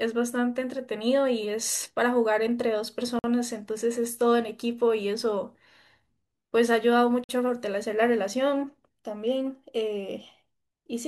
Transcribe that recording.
Es bastante entretenido y es para jugar entre dos personas, entonces es todo en equipo y eso pues ha ayudado mucho a fortalecer la relación también. eh, y sí,